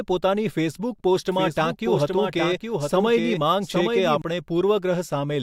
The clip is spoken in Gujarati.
પોતાની ફેસબુક પોસ્ટમાં ટાંક્યું હતું કે, સમયની માંગ છે કે આપણે પૂર્વગ્રહ સામે